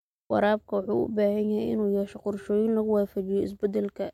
Waraabka wuxuu u baahan yahay inuu yeesho qorshooyin lagu waafajiyo isbeddelka.